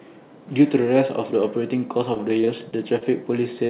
due to the rise of the operating costs over the years the traffic Police said